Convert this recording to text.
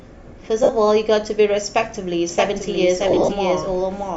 first of all you've got to be respectably seventy years old or more